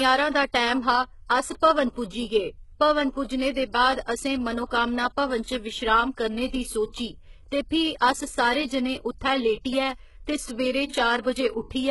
ञारां दा टाईम हा अस भवन पुज्जी गे भवन पुज्जने दे बाद असें मनोकामना भवन च विश्राम करने दी सोची ते फ्ही अस सारे जने उत्थै लेटियै ते सवेरे चार बजे उट्ठियै